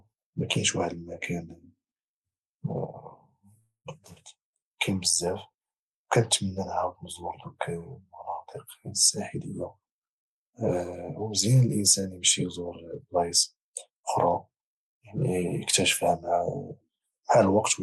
ما كاينش واحد المكان بالضبط كاين بزاف وكنتمنى نعاود نزور ذوك المناطيق الساحليه ومزيان الانسان امشي يزور بلايص خرا اكتاشفها مع الوقت